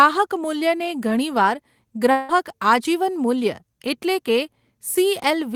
ગ્રાહક મૂલ્યને ઘણીવાર ગ્રાહક આજીવન મૂલ્ય એટલે કે સીએલવી